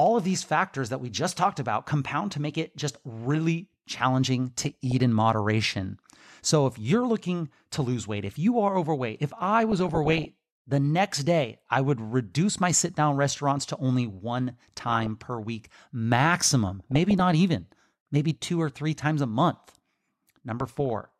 all of these factors that we just talked about compound to make it just really challenging to eat in moderation. So if you're looking to lose weight, if you are overweight, if I was overweight the next day, I would reduce my sit down restaurants to only one time per week, maximum, maybe not even, maybe two or three times a month. Number four.